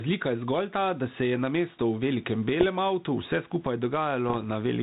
Razlika je zgolj ta, da se je namesto v velikem belem avtu vse skupaj dogajalo na